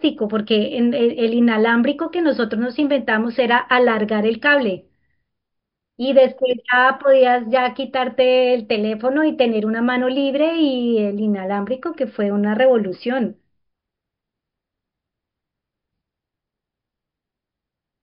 porque en- el, el inalámbrico que nosotros nos inventamos era alargar el cable. Y después ya podías ya quitarte el teléfono y tener una mano libre y el inalámbrico, que fue una revolución